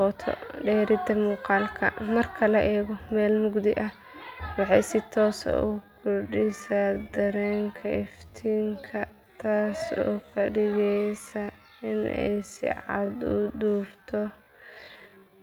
qoto dheerida muuqaalka marka la eego meel mugdi ah waxay si toos ah u kordhisaa dareenka iftiinka taasoo ka dhigaysa inay si cad u dubto